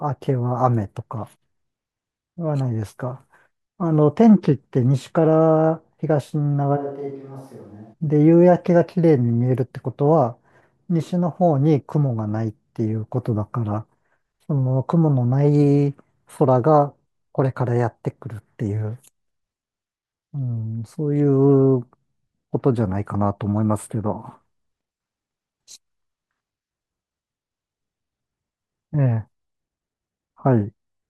けは雨とか。はないですか。あの、天気って西から東に流れていきますよね。で、夕焼けが綺麗に見えるってことは、西の方に雲がないっていうことだから、その雲のない空がこれからやってくるっていう、うん、そういうことじゃないかなと思いますけど。ええ、はい、